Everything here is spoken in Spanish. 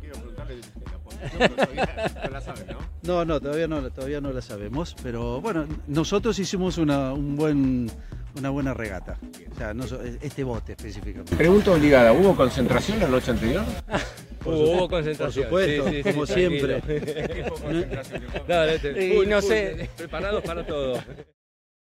quiero preguntarle la todavía no la ¿no? No, no, todavía no, todavía no la sabemos, pero bueno, nosotros hicimos una, un buen, una buena regata, este bote específicamente. Pregunta obligada, ¿hubo concentración la noche anterior? Hubo concentración. Por supuesto, como siempre. no, no, no este, sé. Preparados para todo. No entiendo